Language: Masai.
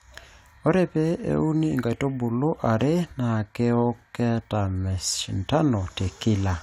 Ore pee eunu inkaitubulu are ,naa keuk keeta mashindano te kila